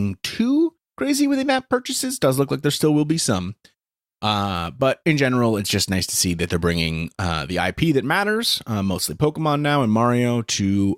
too crazy with in-app purchases. Does look like there still will be some, uh, but in general, it's just nice to see that they're bringing uh, the IP that matters, uh, mostly Pokemon now and Mario, to